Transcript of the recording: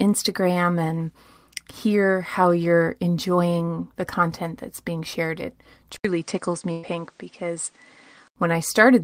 Instagram and hear how you're enjoying the content that's being shared. It truly tickles me pink because when I started